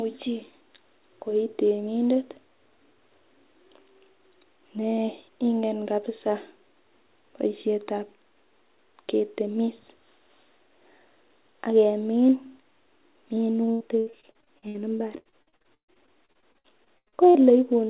Imuchi koitemindet ne ingen kabiza boisiet ab ketemis ak kemin minutik en imbar, ko oleibundoo